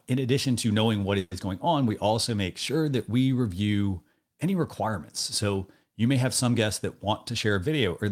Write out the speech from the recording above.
in addition to knowing what is going on, we also make sure that we review any requirements. So you may have some guests that want to share a video or